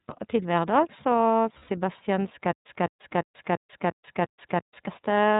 Og til hverdags, så Sebastian skal semester.